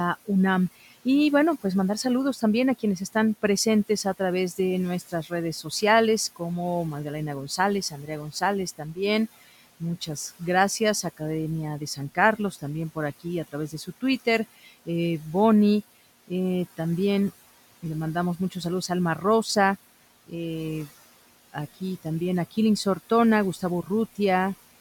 UNAM. Y bueno, pues mandar saludos también a quienes están presentes a través de nuestras redes sociales, como Magdalena González, Andrea González también. Muchas gracias, Academia de San Carlos, también por aquí a través de su Twitter. Eh, Boni, eh, también le mandamos muchos saludos a Alma Rosa. Eh, aquí también a Killing Sortona, Gustavo Rutia,